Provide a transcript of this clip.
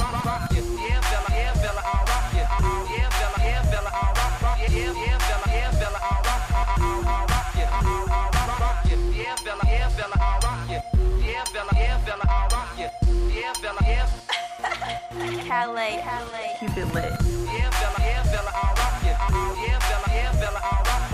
Calais, Keep it lit.